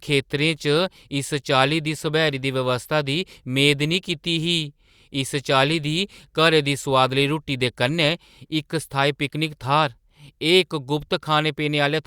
खेतरें च इस चाल्ली दी सब्हैरी दी व्यवस्था दी मेद नेईं कीती ही, इस चाल्ली दी घरै दी सोआदली रुट्टी दे कन्नै इक अस्थाई पिकनिक थाह्‌र! एह् इक गुप्त खाने-पीने आह्‌ले